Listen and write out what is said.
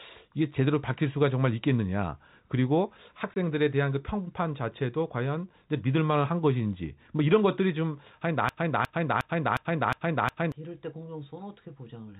이게 제대로 밝힐 수가 정말 있겠느냐. 그리고 학생들에 대한 그 평판 자체도 과연 이제 믿을 만한 것인지 뭐 이런 것들이 좀한 난제로 이럴 때 공정성은 어떻게 보장을